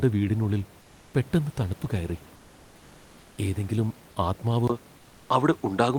വീടിനുള്ളിൽ പെട്ടെന്ന് തണുപ്പ് കയറി , ഏതെങ്കിലും ആത്മാവ് അവിടെ ഉണ്ടാകുമോയെന്ന്